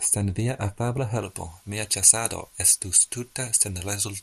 sen via afabla helpo mia ĉasado estus tute senrezultata.